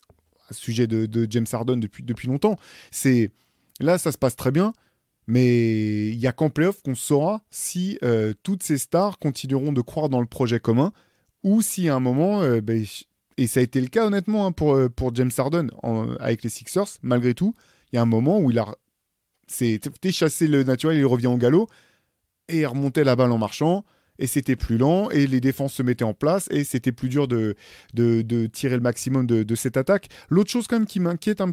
sujet de, de, James Harden depuis depuis longtemps. C'est là ça se passe très bien mais il n'y a qu'en playoff qu'on saura si euh, toutes ces stars continueront de croire dans le projet commun ou si à un moment, euh, bah, et ça a été le cas honnêtement hein, pour, euh, pour James Harden avec les Sixers, malgré tout, il y a un moment où il a chassé le naturel, il revient au galop et il remontait la balle en marchant et c'était plus lent et les défenses se mettaient en place et c'était plus dur de, de, tirer le maximum de, de cette attaque. L'autre chose quand même qui m'inquiète un